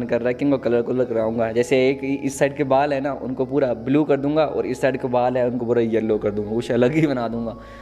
कर रहा है कि इनको कलर कलर कराऊंगा जैसे एक इस साइड के बाल है ना उनको पूरा ब्लू कर दूंगा और इस साइड के बाल है उनको पूरा येलो कर दूंगा कुछ अलग ही बना दूंगा